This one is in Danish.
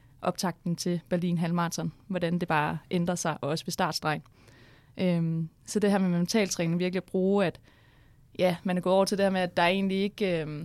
optakten til Berlin Halmarathon, hvordan det bare ændrer sig, og også ved startstregen. Øhm, så det her med mentaltræning virkelig at bruge, at ja, man er gået over til det her med, at der er egentlig ikke... Øhm,